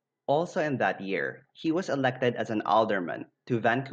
Also in that year, he was elected as an alderman to Vancouver